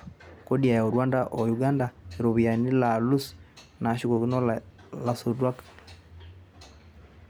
kodi eyau Rwanda o Uganda iropiyani laalus naashukokino ilaisotuak.